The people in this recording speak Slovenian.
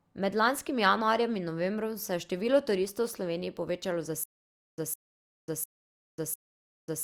Med lanskim januarjem in novembrom se je število turistov v Sloveniji povečalo za